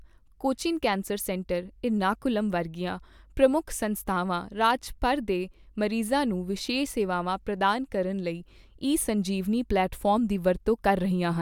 Cochin cancer centre Ernakulam ਵਰਗੀਆਂ ਪ੍ਰਮੁੱਖ ਸੰਸਥਾਵਾਂ ਰਾਜ ਭਰ ਦੇ ਮਰੀਜ਼ਾਂ ਨੂੰ ਵਿਸ਼ੇਸ਼ ਸੇਵਾਵਾਂ ਪ੍ਰਦਾਨ ਕਰਨ ਲਈ ਈ ਸੰਜੀਵਨੀ ਪਲੇਟਫਾਰਮ ਦੀ ਵਰਤੋਂ ਕਰ ਰਹੀਆਂ